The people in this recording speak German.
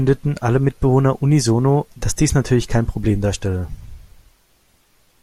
verkündeten alle Mitbewerber unisono, dass dies natürlich kein Problem darstelle.